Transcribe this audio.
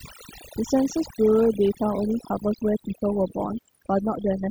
the Census Bureau data only covers where people were born but not their